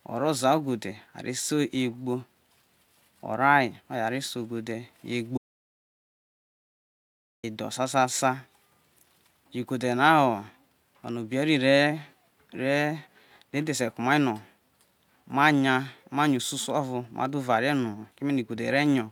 oro oza ogode are sei egbo oro aye oye are se ogode, egbo edho sasa yo ogode na ho obe eri na oro dhese ko omai no ma ya ma ya ususu ovo ma du varie no keme no igode re yo